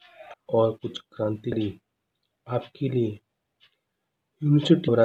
और कुछ क्रांतिकारी आपके लिए यूनिवर्सिटी ऑफ